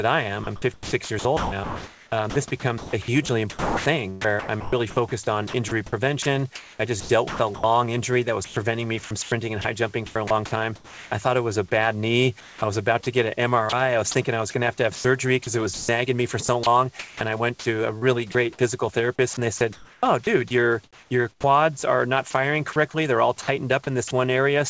I am, I'm 56 years old now, um, this becomes a hugely important thing where I'm really mm. focused on injury prevention. I just dealt with a long injury that was preventing me from sprinting and high jumping for a long time. I thought it was a bad knee. I was about to get an MRI. I was thinking I was going to have to have surgery because it was nagging me for so long. And I went to a really great physical therapist and they said, Oh, dude, your, your quads are not firing correctly. They're all tightened up in this one area.